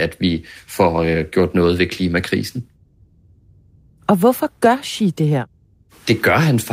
at vi får øh, gjort noget ved klimakrisen. Og hvorfor gør Xi det her? Det gør han